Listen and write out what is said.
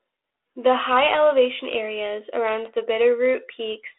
The high-elevation areas around the Bitterroot peaks